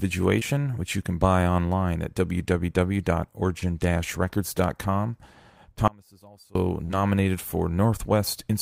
Individuation, which you can buy online at www.origin-records.com. Thomas also nominated for Northwest